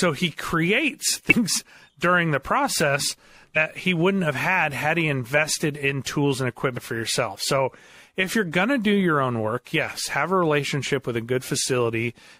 he creates things during the process that he wouldn't have had had he invested in tools and equipment for yourself. So if you're going to do your own work, yes, have a relationship with a good facility